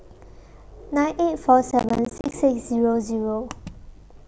nine eight four seven six six Zero Zero